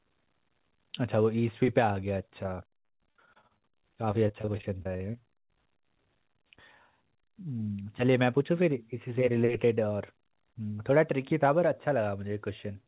अच्छा वो ईसवी पे आ गया अच्छा काफी अच्छा क्वेश्चन था ये हम्म, चलिए मैं पूछूं फिर इसी से रिलेटेड और हम्म, थोड़ा ट्रिकी था पर अच्छा लगा मुझे क्वेश्चन